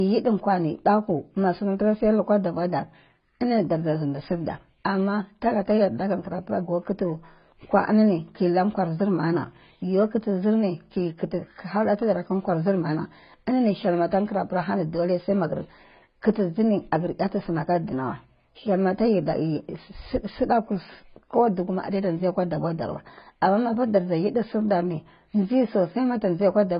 yidi kwəni ɗaku mə sinantara lukwa dəɓə dər ini dar ɗa zindi sirdər əmma taga kulkir kəti kwəini kəla ələ zirmənə yau kiti zirni kəɗaɗa tidar a zirmənə inə həlmə takər hani dplema kiti dini agur eti sini ka dunədəi həlma tayarda suɗakurs ko dukumə ənjəi əkwə ɗabəɗarwəi əmmə mə dər ja yiɗi sirdərni jisosa ma akwa da